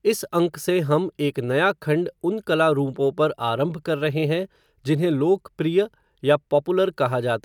इस अंक से हम, एक नया खंड उन कला रूपों पर आरंभ कर रहे हैं, जिन्हें लोक प्रिय, या पॉपुलर कहा जाता